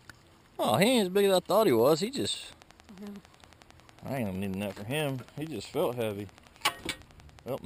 Oh, he ain't as big as I thought he was. He just... Mm -hmm. I ain't needing that for him. He just felt heavy. Well, oh,